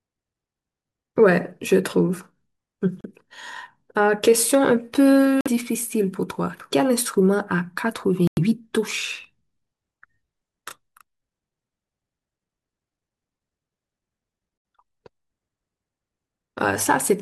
Ouais, je trouve. Ah, question un peu difficile pour toi. Quel instrument a 88 touches? Ah, ça, c'est